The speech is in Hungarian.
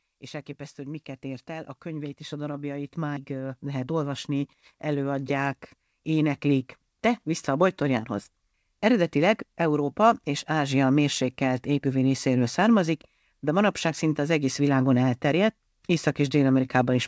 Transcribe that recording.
és elképesztő, hogy miket ért el. A könyveit és a darabjait máig lehet olvasni, előadják, éneklik. Te vissza a Bojtorjánhoz. Eredetileg Európa és Ázsia mérsékelt épüvi részéről származik, de manapság szinte az egész világon elterjedt, Észak- és Dél-Amerikában is